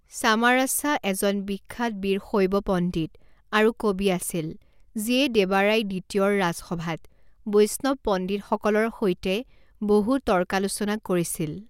চামাৰাছা এজন বিখ্যাত বীৰশৈৱ পণ্ডিত আৰু কবি আছিল, যিয়ে দেৱাৰায়া দ্বিতীয়ৰ ৰাজসভাত বৈষ্ণৱ পণ্ডিতসকলৰ সৈতে বহু তৰ্কালোচনা কৰিছিল।